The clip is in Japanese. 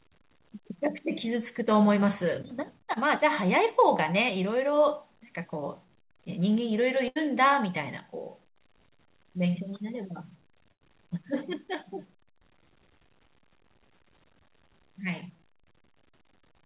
めちゃくちゃ傷つくと思います。だからまあじゃあ早い方がね、いろいろ、なんかこう、え人間いろいろいるんだ、みたいな、こう、勉強になれば。はい。